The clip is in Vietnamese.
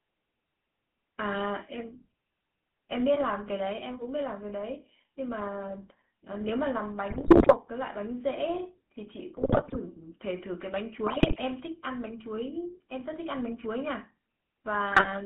à em em biết làm cái đấy, em cũng biết làm cái đấy. Nhưng mà ờ, nếu mà làm bánh một cái loại bánh dễ ấy, thì chị cũng có thử thể thử cái bánh chuối ấy. Em thích ăn bánh chuối, em rất thích ăn bánh chuối nha. và